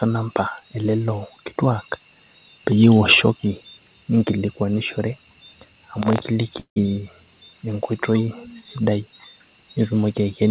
inamba elelo sapuki pee